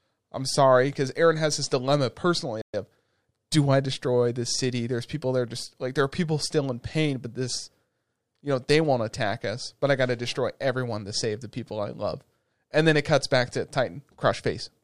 "I'm sorry," because Eren has this dilemma personally of, "Do I destroy this city? There's people there just like there are people still in pain, but this, you know, they won't attack us. But I got to destroy everyone to save the people I love." And then it cuts back to Titan, crush face,